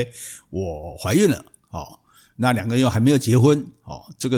我怀孕了。”哦，那两个人又还没有结婚哦，这个